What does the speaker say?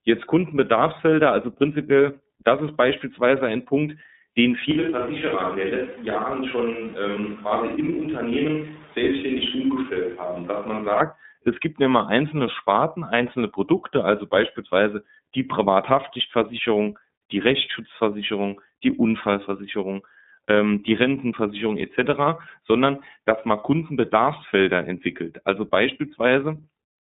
jetzt Kundenbedarfsfelder, also prinzipiell, das ist beispielsweise ein Punkt, den viele Versicherer in den letzten Jahren schon ähm, quasi im Unternehmen selbstständig umgestellt haben, dass man sagt, es gibt nämlich einzelne Sparten, einzelne Produkte, also beispielsweise die Privathaftpflichtversicherung, die Rechtsschutzversicherung, die Unfallversicherung, ähm, die Rentenversicherung etc., sondern dass man Kundenbedarfsfelder entwickelt. Also beispielsweise